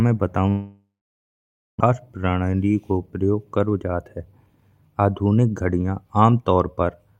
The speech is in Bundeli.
बतौन खास प्रणाली को प्रयोग करो जात है। आधुनिक घड़िया आम तौर पर